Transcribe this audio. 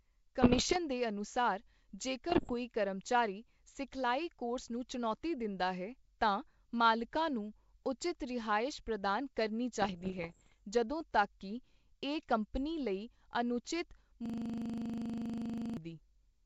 Commission ਦੇ ਅਨੁਸਾਰ, ਜੇਕਰ ਕੋਈ ਕਰਮਚਾਰੀ ਸਿਖਲਾਈ ਕੋਰਸ ਨੂੰ ਚੁਣੌਤੀ ਦਿੰਦਾ ਹੈ, ਤਾਂ ਮਾਲਕਾਂ ਨੂੰ ਉਚਿਤ ਰਿਹਾਇਸ਼ ਪ੍ਰਦਾਨ ਕਰਨੀ ਚਾਹੀਦੀ ਹੈ, ਜਦੋਂ ਤੱਕ ਕਿ ਇਹ ਕੰਪਨੀ ਲਈ ਅਨੁਚਿਤ ਬਣਦੀ।